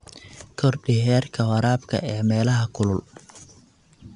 Kordhi heerka waraabka ee meelaha kulul.